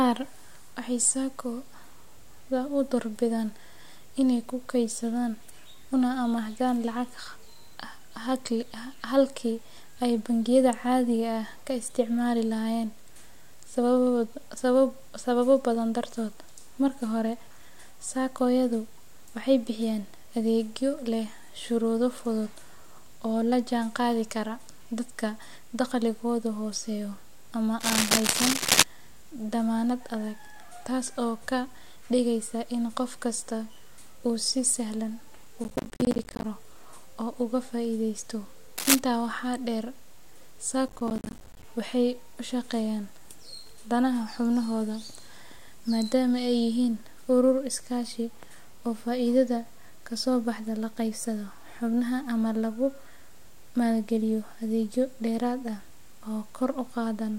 qaar waxay SACCO-da u doortaan inay ku kaydsadaan una amaahdaan lacag halkii ay bangiyada caadiga ah ka isticmaali lahaayeen sababo badan dartood. Marka hore, SACCO-yadu waxay bixiyaan adeegyo leh shuruudo fudud oo la jaan qaadi kara dadka dakhligoodu hooseeyo ama aan haysan dammaanad adag, taas oo ka dhigaysa in qof kasta uu si sahlan ugu biiri karo oo uu ka faa’iidaysto. Intaa waxaa dheer, SACCO-da waxay u shaqeeyaan danaha xubnahooda, maadaama ay yihiin urur iskaashi oo faa’iidada ka soo baxda la qaybsado xubnaha ama lagu maalgaliyo adeegyo dheeraad ah oo kor u qaada